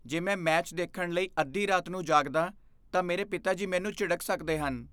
ਜੇ ਮੈਂ ਮੈਚ ਦੇਖਣ ਲਈ ਅੱਧੀ ਰਾਤ ਨੂੰ ਜਾਗਦਾ ਤਾਂ ਮੇਰੇ ਪਿਤਾ ਜੀ ਮੈਨੂੰ ਝਿੜਕ ਸਕਦੇ ਹਨ।